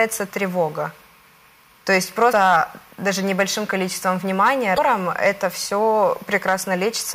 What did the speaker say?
тревога. То есть просто даже небольшим количеством внимания, разговором это все прекрасно лечится